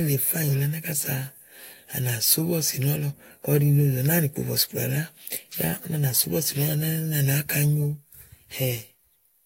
nélèe fáànyì wulé kása à nà só bɔ̀sì nɔ̀lɔ ka ù ɖi ni òdò nàáa nì kpo bɔ̀sìkplà lá té ànà só bɔ̀sì nɔ̀lɔ úni à nà nà àŋka nyo